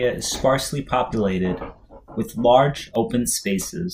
is sparsely populated, with large open spaces.